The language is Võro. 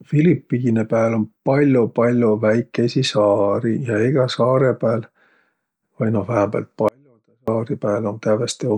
Filipiine pääl um pall'o-pall'o väikeisi saari. Ja egä saarõ pääl, vai noh, vähämbält saari pääl, um tävveste